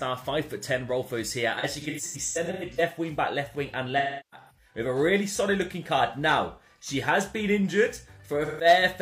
5 foot 10 Rolfo's here. As you can see, centre mid, left wing back, left wing, and left back We have a really solid looking card. Now, she has been injured, for a fair,